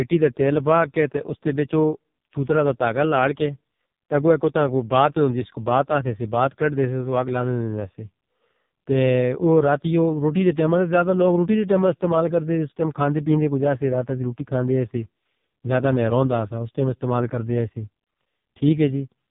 مٹی دے تیل بھا کے تے اس تیں بچو سوترہ دا تاگہ لاڑ کے تے کوئی کو تاگہ بات ہوندی ہے اس کو بات آتے سے بات کڑ دے سے سو آگ لاندے دینے نے تے وہ راتھی روٹی دے ٹائم تے زیادہ لوگ روٹی دے ٹائم استعمال کر دے۔ اس ٹائم کھاندے پینے کوئی جا سے راتھ دی روٹی کھاندے ہیں سے زیادہ نیروندا سا اس ٹائم استعمال کر دے ہیں سے ٹھیک ہے جی